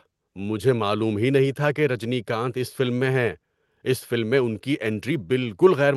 مجھے معلوم ہی نہیں تھا کہ رجنیکانت اس فلم میں ہیں۔ اس فلم میں ان کی انٹری بالکل غیر